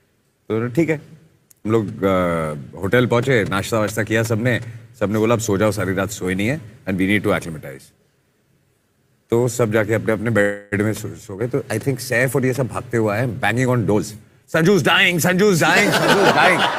तो ठीक है हम लोग होटल पहुंचे नाश्ता वाश्ता किया सबने सबने बोला अब सो जाओ सारी रात सोई नहीं है and we need to acclimatize तो सब जाके अपने अपने बेड में सो, गए तो आई थिंक सैफ और ये सब भागते हुआ है banging on doors Sanju's dying Sanju's dying Sanju's dying